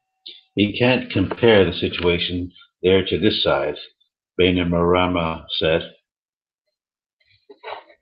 He can't compare the situation there to this side, Bainimarama said.